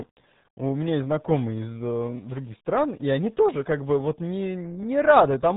У меня есть знакомые из э, других стран, и они тоже как бы вот не, не рады тому,